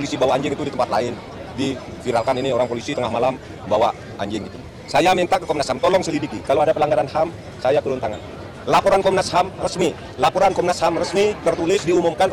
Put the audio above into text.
polisi bawa anjing itu di tempat lain diviralkan ini orang polisi tengah malam bawa anjing itu. Saya minta ke Komnas HAM tolong selidiki kalau ada pelanggaran HAM saya turun tangan laporan Komnas HAM resmi. Laporan Komnas HAM resmi tertulis diumumkan